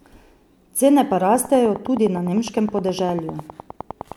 Cene pa rastejo tudi na nemškem podeželju.